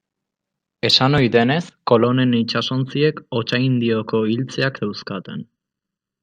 Esan ohi denez, Kolonen itsasontziek Otxandioko iltzeak zeuzkaten.